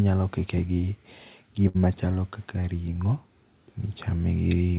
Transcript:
inyalo kike gi gimachalo kaka ring'o ichame gi